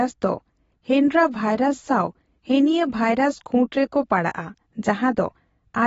ᱫᱚ Hendra virus ᱥᱟᱣ henipavirus ᱠᱷᱩᱸᱴ ᱨᱮᱠᱚ ᱯᱟᱲᱟᱜᱼᱟ, ᱡᱟᱦᱟᱸ ᱫᱚ